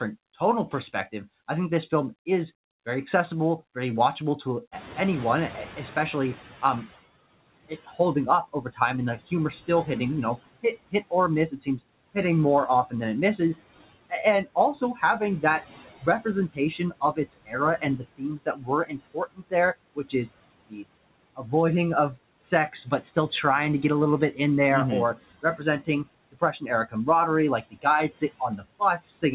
tonal perspective, I think this film is very accessible, very watchable to anyone, especially um, it holding up over time and the humor still hitting, you know, hit hit or miss. It seems hitting more often than it misses, and also having that representation of its era and the themes that were important there, which is the avoiding of sex but still trying to get a little bit in there mm-hmm. or representing depression era camaraderie like the guys sit on the bus singing the